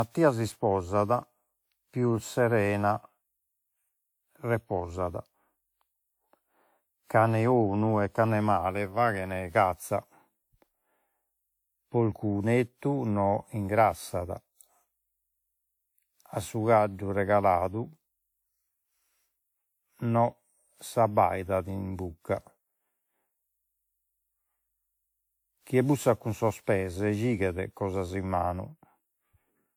un'attìa si isposat pius serena reposat, cane onu e cane faghen cazza. Porcu nettu A su caddu regaladu s'abbaidat in bucca. Chie bussat cun sos pes gighet cosas in manu,